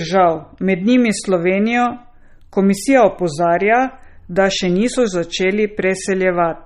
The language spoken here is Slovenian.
držav, med njimi Slovenijo, komisija opozarja, da še niso začele preseljevati.